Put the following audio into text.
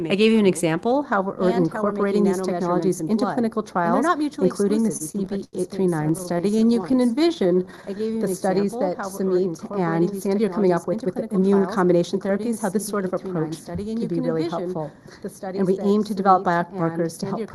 gave you an example how we're incorporating these technologies in into blood. clinical trials, including the CB839 study. And you can envision the studies that Sumit and Sandy are coming up with with immune combination therapies, how this sort of approach could be really helpful. And we aim to develop biomarkers to help personalize treatment.